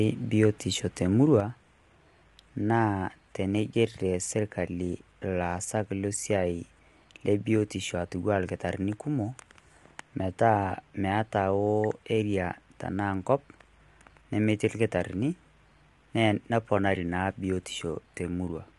biotisho te murua naa teneigerr sirkali ilaasak Le siai loopua aa ilkitarrini kumok metaa hoo Area tenaa Enkop nemetii ilkitarrini neponari naa biotisho te murua.